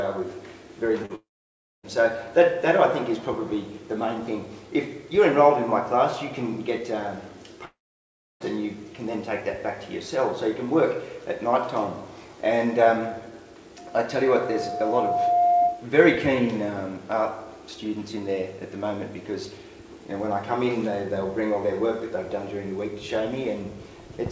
jail with very little So that, that I think is probably the main thing. If you're enrolled in my class, you can get um, and you can then take that back to your cell. So you can work at night time. And um, I tell you what, there's a lot of very keen um, art students in there at the moment because you know, when I come in, they, they'll bring all their work that they've done during the week to show me and